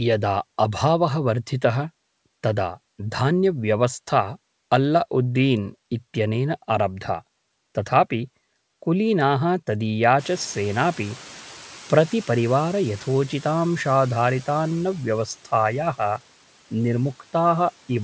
यदा अभावः वर्धितः तदा धान्यव्यवस्था अल्ल उद्दीन् इत्यनेन आरब्धा; तथापि कुलीनाः तदीया च सेनापि प्रतिपरिवारयथोचितांशाधारितान्नव्यवस्थायाः निर्मुक्ताः